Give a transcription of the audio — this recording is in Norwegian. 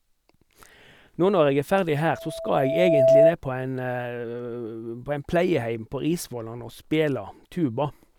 Nå når jeg er ferdig her, så skal jeg egentlig ned på en på en pleieheim på Risvollan og spille tuba